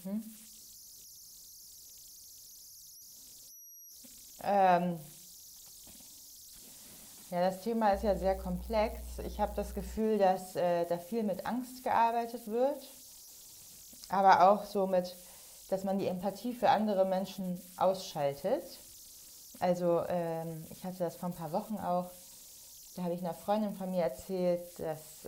Mhm. Ähm, ja, das Thema ist ja sehr komplex. Ich habe das Gefühl, dass äh, da viel mit Angst gearbeitet wird, aber auch so mit, dass man die Empathie für andere Menschen ausschaltet. Also ähm, ich hatte das vor ein paar Wochen auch. Da habe ich einer Freundin von mir erzählt, dass,